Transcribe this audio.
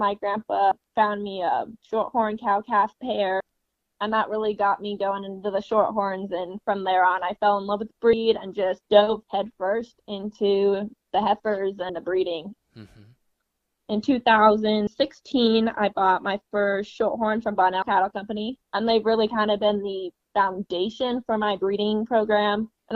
my grandpa found me a shorthorn cow calf pair, and that really got me going into the shorthorns. And from there on, I fell in love with the breed and just dove headfirst into the heifers and the breeding. Mm-hmm. In 2016, I bought my first Shorthorn from Bonnell Cattle Company, and they've really kind of been the foundation for my breeding program. And